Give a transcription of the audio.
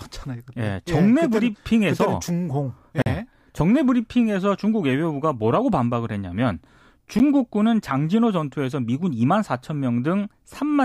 싸웠잖아요. 그때. 예, 예 정례 예, 브리핑에서 그때는 중공. 예. 예. 정례 브리핑에서 중국 외교부가 뭐라고 반박을 했냐면 중국군은 장진호 전투에서 미군 2만 4천 명 등 3만